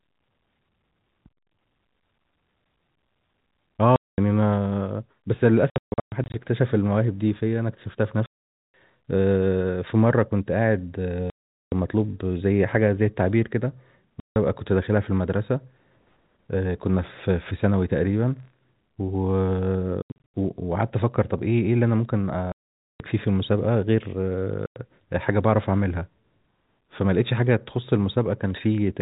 اه يعني انا بس للاسف ما ما حدش اكتشف المواهب دي فيا انا اكتشفتها في نفسي آه، في مره كنت قاعد آه، كان مطلوب زي حاجه زي التعبير كده مسابقه كنت داخلها في المدرسه آه، كنا في في ثانوي تقريبا و و- وقعدت افكر طب ايه ايه اللي انا ممكن أ- اشترك فيه في المسابقه غير آه، حاجه بعرف اعملها فما لقيتش حاجه تخص المسابقه كان في